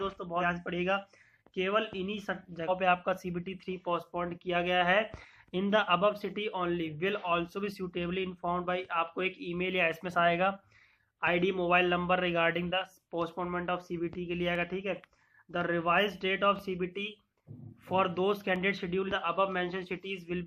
दोस्तों बहुत ध्यान से पड़ेगा केवल इन्हीं जगहों पे आपका C B T three postponed किया गया है in the above city only will also भी सूटेबली इन्फॉर्म बाई आपको एक मेल या एस आएगा the mobile number regarding the postponement of T के लिए आएगा ठीक है the revise date of C B T for those candidate schedule the above mention cities will